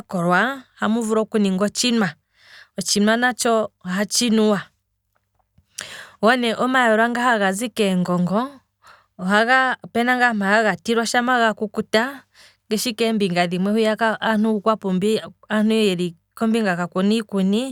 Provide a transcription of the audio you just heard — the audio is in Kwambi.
kolwa ohamu vulu okuningwa otshinwa, otshinwa natsho ohatshi nuwa, go nee omayula nga hazi kee kongo opena ngaa mpaga tulwa, shampa ga kukuta, ngashi keembinga hoka kuna aantu ya kakuna iikuni,